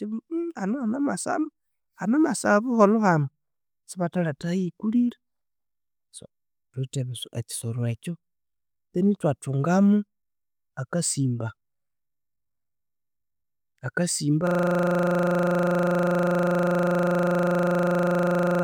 hanu hanamasa hanamasa buholho hanu, sikathaletha eyikulire so thuwithe ebi ekyisoro ekyo. Then ithwathungamu akasimba, akasimba tsutsutsu